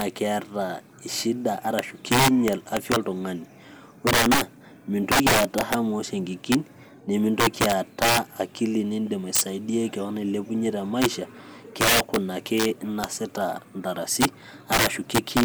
naa keeta shida arashu kiinyial afya oltung'ani, ore ena mintoki aata hamu oosiankikin nimintoki aata akili niindim aisaidiay kewon ailepunyie te maisha keeku ina ake inasita intarasi arashu kikiinyial